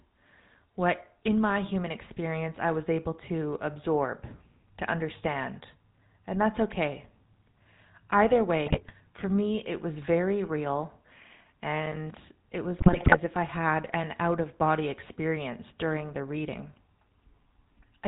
what in my human experience I was able to absorb, to understand. And that's okay. Either way, for me, it was very real. And it was like as if I had an out of body experience during the reading. I